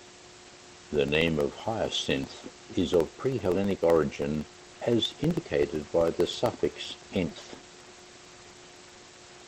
The name of Hyacinth is of pre-Hellenic origin, as indicated by the suffix "-nth".